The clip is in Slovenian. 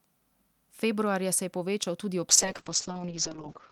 Februarja se je povečal tudi obseg poslovnih zalog.